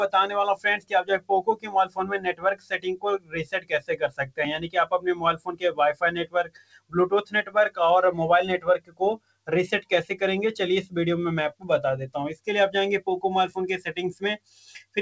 बताने वाला हूँ फ्रेंड्स कि आप जो है पोको के मोबाइल फ़ोन में नेटवर्क सेटिंग को रीसेट कैसे कर सकते हैं यानी कि आप अपने मोबाइल फ़ोन के वाईफाई नेटवर्क ब्लूटूथ नेटवर्क और मोबाइल नेटवर्क को रीसेट कैसे करेंगे चलिए इस वीडियो में मैं आपको बता देता हूँ इसके लिए आप जाएंगे पोको मोबाइल फ़ोन के सेटिंग्स में फिर